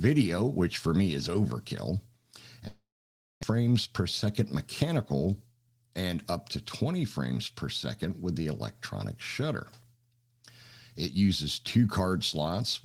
video, which for me is overkill, frames per second mechanical and up to 20 frames per second with the electronic shutter. It uses two card slots,